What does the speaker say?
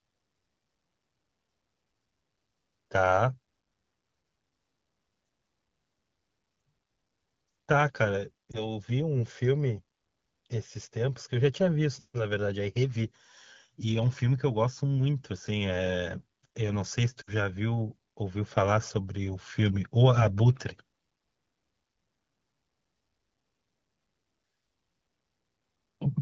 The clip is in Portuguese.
Tá, tá, cara. Eu vi um filme esses tempos que eu já tinha visto, na verdade, aí revi. E é um filme que eu gosto muito, assim, é... Eu não sei se tu já viu, ouviu falar sobre o filme O Abutre.